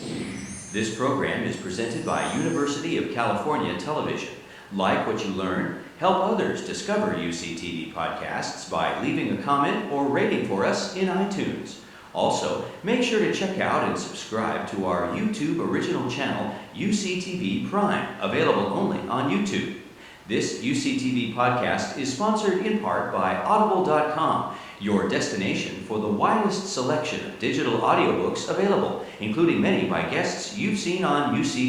This program is presented by University of California Television. Like what you learn? Help others discover UCTV podcasts by leaving a comment or rating for us in iTunes. Also, make sure to check out and subscribe to our YouTube original channel, UCTV Prime, available only on YouTube. This UCTV podcast is sponsored in part by Audible.com, your destination for the widest selection of digital audiobooks available, including many by guests you've seen on